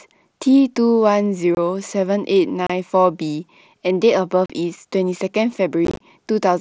T two one seven eight nine four B and Date of birth IS twenty Second February two thousand